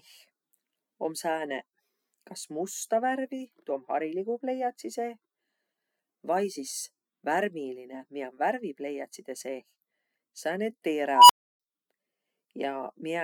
om sääne kas musta värvi, tuu om hariligu pleiädsi seeh, vai sis värviline, miä om värvipleiätside seeh, sääne terä, ja, miä